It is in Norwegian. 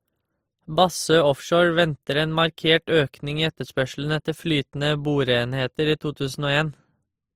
Bassøe Offshore venter en markert økning i etterspørselen etter flytende boreenheter i 2001.